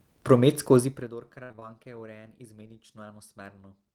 Promet skozi predor Karavanke je urejen izmenično enosmerno.